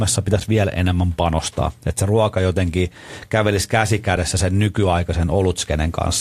Suomessa pitäisi vielä enemmän panostaa. Että se ruoka jotenkin kävelisi käsi kädessä sen nykyaikaisen olutskenen kanssa.